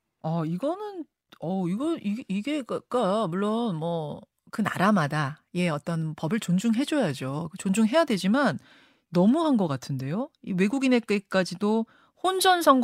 아, 이거는 어, 이거 이게, 이게 그러니까 물론 뭐그 나라마다 예 어떤 법을 존중해줘야죠. 그 존중해야 되지만 너무한 것 같은데요. 이 외국인에게까지도 혼전